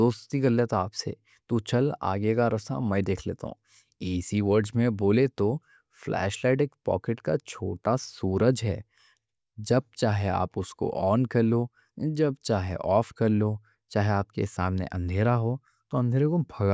دوستی کر لیتا۔ آپ سے تو چل آگے کا رستہ میں دیکھ لیتا ہوں۔ ایسی ورڈز میں بولے تو فلیش لائٹ ایک پاکٹ کا چھوٹا سورج ہے۔ جب چاہے آپ اس کو آن کر لو، جب چاہے آف کر لو۔ چاہے آپ کے سامنے اندھیرا ہو تو اندھیرے کو بھگا